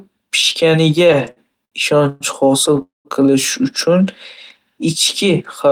pishganiga ishonch hosil qilish uchun ichki